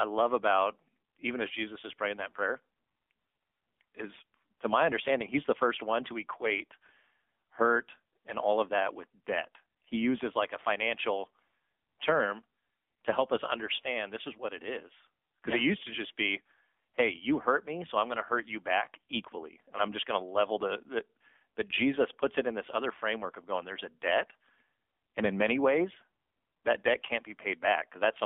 love about even as Jesus is praying that prayer is to my understanding he's the first one to equate hurt and all of that with debt. He uses like a financial term to help us understand this is what it is. Because yeah. it used to just be, hey, you hurt me, so I'm going to hurt you back equally. And I'm just going to level the, the, but Jesus puts it in this other framework of going, there's a debt. And in many ways, that debt can't be paid back because that's